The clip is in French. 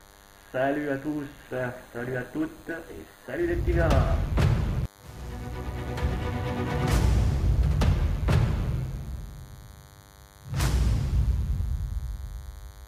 Salut à tous, salut à toutes et salut les petits gars